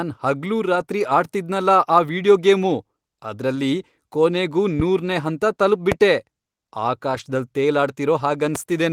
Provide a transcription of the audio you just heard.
ಹಗ್ಲೂ ರಾತ್ರಿ ಆಡ್ತಿದ್ನಲ ಆ ವೀಡಿಯೋ ಗೇಮು, ಅದ್ರಲ್ಲಿ ಕೊನೆಗೂ ನೂರ್ನೇ ಹಂತ ತಲ್ಪ್ಬಿಟ್ಟೆ! ಆಕಾಶ್ದಲ್ ತೇಲಾಡ್ತಿರೋ ಹಾಗನ್ಸ್ತಿದೆ